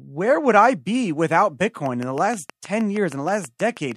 where would I be without Bitcoin in the last 10 years, in the last decade?